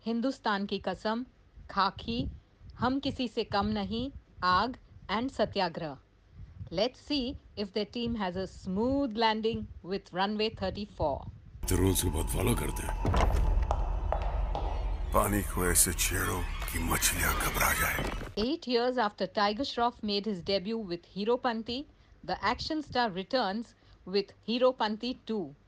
Hindustan Ki Kasam, Khaki, Hum Kisi Se Kam Nahi, Aag, and Satyagraha. Let's see if their team has a smooth landing with runway 34. The rules ko bahut follow karte hain Pani ko aise chhedo ki machhliyan ghabra jaye Eight years after Tiger Shroff made his debut with Heropanti, the action star returns with Heropanti 2.